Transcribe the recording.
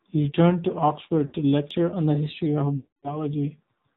he returned to Oxford to lecture on the history of biology.